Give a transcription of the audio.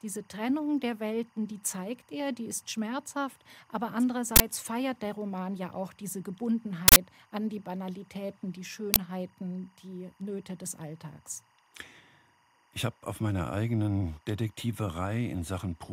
diese Trennung der Welten, die zeigt er, die ist schmerzhaft, aber andererseits feiert der Roman ja auch diese Gebundenheit an die Banalitäten, die Schönheiten, die Nöte des Alltags. Ich habe auf meiner eigenen Detektiverei in Sachen